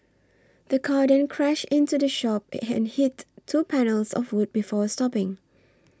the car then crashed into the shop and hit two panels of wood before stopping